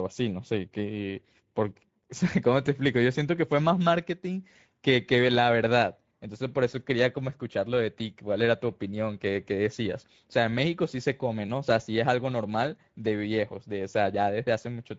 así, no sé, que, porque, o sea, ¿cómo te explico? Yo siento que fue más marketing que, que la verdad. Entonces por eso quería como escucharlo de ti, cuál era tu opinión, qué, qué decías. O sea, en México sí se come, ¿no? O sea, sí es algo normal de viejos, de, o sea, ya desde hace mucho